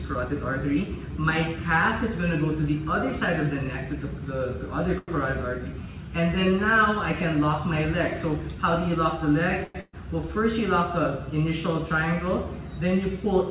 carotid artery my calf is going to go to the other side of the neck, to the, the, the other carotid artery, and then now I can lock my legs. So how do you lock the legs? Well, first you lock the initial triangle, then you pull